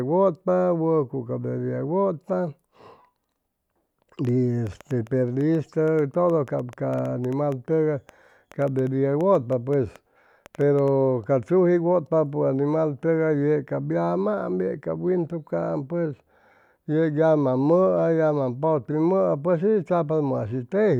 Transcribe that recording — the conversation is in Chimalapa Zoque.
wʉtpa wʉcu cap de dia wʉtpa y este perdis tʉgay todo cap ca animal tʉgay cap de dia wʉtpa pues pero ca zuji wʉtpapʉ animal tʉgay ye cap yamaam yec ca wintucam pues yeg yamam mʉa yamam potimʉa pues chapatz mʉa shi teji